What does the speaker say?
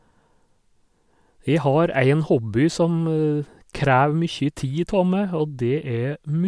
Jeg har en hobby som krever mye tid ta meg, og det er